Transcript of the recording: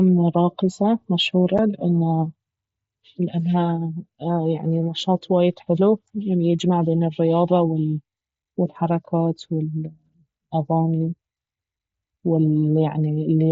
أكون راقصة مشهورة لانه لانها يعني نشاط وايد حلو يعني يجمع بين الرياضة والحركات والاغاني وال- يعني اللياقة